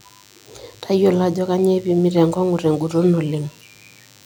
tayiolo ajo kanyioo eipimi tenkong'u teng'uton oleng